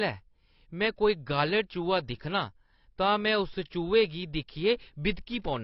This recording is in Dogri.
में कोई गालढ़-चूहा दिक्खनां, तां में उस चूहे गी दिक्खियै बिदकी पौन्नां।